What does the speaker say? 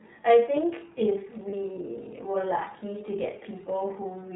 I think if we were lucky to get people who